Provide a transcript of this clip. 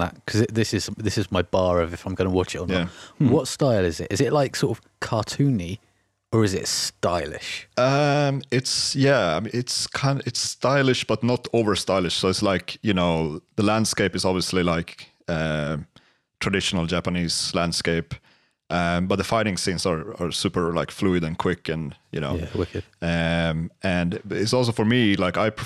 that because this is this is my bar of if I'm going to watch it or not. Yeah. Hmm. Hmm. What style is it? Is it like sort of cartoony, or is it stylish? Um, it's yeah, I mean, it's kind of, it's stylish but not over stylish. So it's like you know the landscape is obviously like uh, traditional Japanese landscape, um, but the fighting scenes are, are super like fluid and quick and you know yeah, wicked. Um, and it's also for me like I